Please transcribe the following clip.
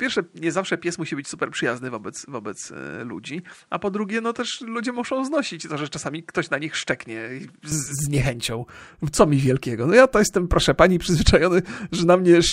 pierwsze, nie zawsze pies musi być super przyjazny wobec, wobec e, ludzi, a po drugie, no też ludzie muszą znosić to, że czasami ktoś na nich szczeknie z, z niechęcią. Co mi wielkiego? No ja to jestem, proszę pani, przyzwyczajony, że na mnie